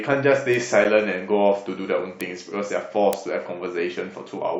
can't just stay silent and go off to do their own things because they are forced to have conversation for two